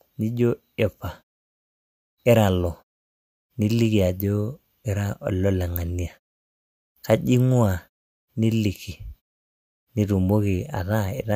nijo ipa nijo ipa ira alo, niliki ajo ira olole ng'ania, kaji ing'ua? niliki nitumoki ataa